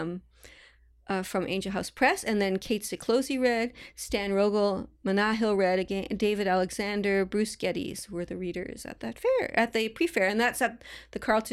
um, uh, from Angel House Press, and then Kate Siklosi read, Stan Rogel, Manahil read again, David Alexander, Bruce Geddes were the readers at that fair, at the pre-fair, and that's at the Carlton